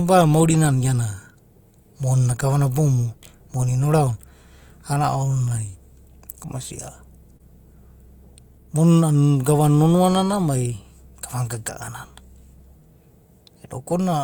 kanobagana maurinana iana mon’a gava na bounana monina oraonava, a’anana ounanai mon’na gava na nonoane mai gava na gaga arara. Noku ona,